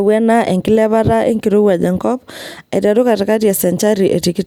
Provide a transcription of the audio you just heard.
ena enkilepata enkirowuaj enkop aiteru katikati e senchari e tikitam.